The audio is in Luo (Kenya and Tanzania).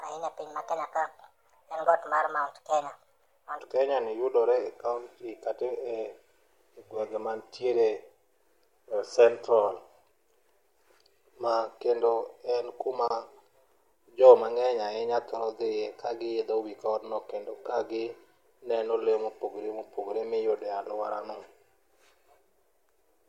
ahinya e piny makenya ka en got mar mount Kenya. Mount kenyani yudore e kaonti kata e gwenge mantiere e central ma kendo en kuma jomang'eny ahinya thoro dhiiye kagiidho wi godno kendo kagineno lee mopogore mopogore miyude alworano.